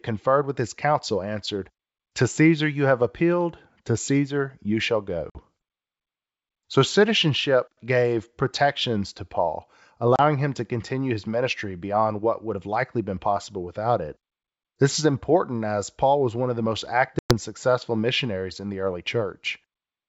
conferred with his council, answered, To Caesar you have appealed, to Caesar you shall go. So citizenship gave protections to Paul, allowing him to continue his ministry beyond what would have likely been possible without it. This is important as Paul was one of the most active and successful missionaries in the early church.